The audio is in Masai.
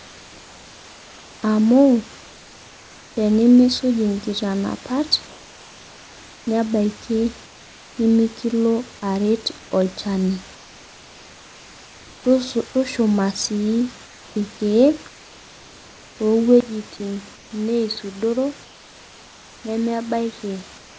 Amu, tenimisuj inkitanapat, nebaiki nimikilo aret olchani. Tushuma sii irkeek, towuejiting neisudoro, nemebaiki